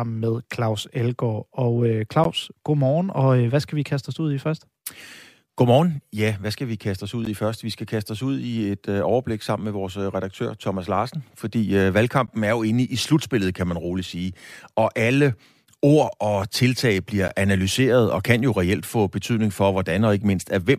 med Claus Elgård. Og øh, Claus, godmorgen, og øh, hvad skal vi kaste os ud i først? Godmorgen. Ja, hvad skal vi kaste os ud i først? Vi skal kaste os ud i et øh, overblik sammen med vores øh, redaktør Thomas Larsen, fordi øh, valgkampen er jo inde i slutspillet, kan man roligt sige. Og alle ord og tiltag bliver analyseret og kan jo reelt få betydning for, hvordan og ikke mindst af hvem